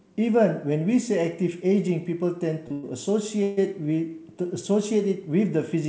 even when we say active ageing people tend to associate associate it with the physical